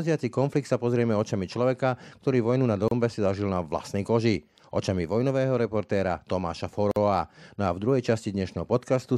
hroziaci konflikt sa pozrieme očami človeka, ktorý vojnu na dombe si zažil na vlastnej koži. Očami vojnového reportéra Tomáša Foroa. No a v druhej časti dnešného podcastu